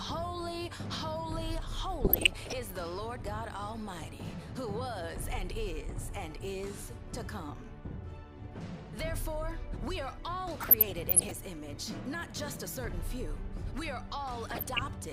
Holy, holy, Holy is the Lord God Almighty, who was and is and is to come. Therefore, we are all created in his image, not just a certain few. We are all adopted.